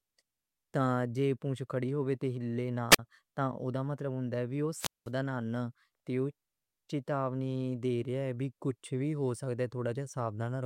تے جے پونچھ کَڑی ہووے تے ہِلے نہ تے اوہ دا مطلب ایہو جا ہے ساودھان ہو رہو تے اوہ چیتاونی دے رہا ہے، ایہ وی کُجھ وی ہو سکدا ہے، تھوڑا جا ساودھان